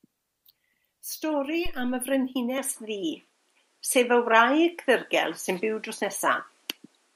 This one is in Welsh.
Stori am y Frenhines Ddu, sef y wraig ddirgel sy'n byw drws nesa.